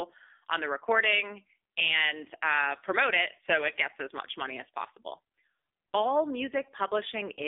on the recording and uh, promote it so it gets as much money as possible. All music publishing